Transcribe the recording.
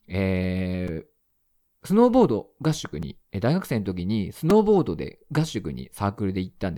えー、スノーボード合宿に、大学生の時にスノーボードで合宿にサークルで行ったんで